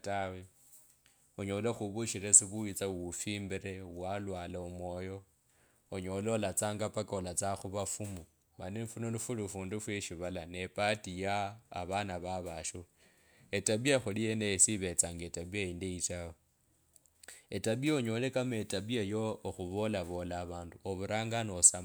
ata, onyole khuvushile tsa subuyi ufimble walwala omwoyo onyole olatsia vaka alatsanga khuvafumu mani funo nifuli ofundu few shivala nebahati ya avana va vasho etabiya khuli yenenk siivetsanga etabiya indayi tawe etabiya onyole kama etabiya ya onyuvolavola avandu ovuranga ano asoma